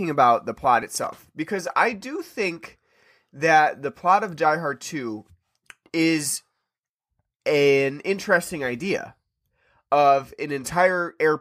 about the plot itself because I do think that the plot of Die Hard 2 is an interesting idea of an entire